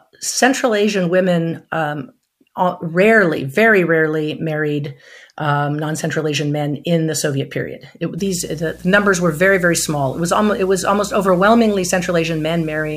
Central Asian women um, rarely, very rarely, married um, non-Central Asian men in the Soviet period. It, these the, numbers were very very small. It was almost it was almost overwhelmingly Central Asian men marrying